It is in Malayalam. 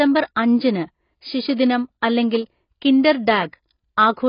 ഡിസംബർ അഞ്ചിന് ശിശുദിനം അല്ലെങ്കിൽ കിൻഡർഡാഗ്